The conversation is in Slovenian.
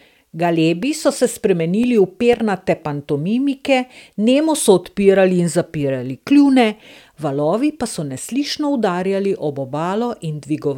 Galebi so se spremenili v pernate pantomimike, nemo so odpirali in zapirali kljune, valovi pa so neslišno udarjali ob obalo in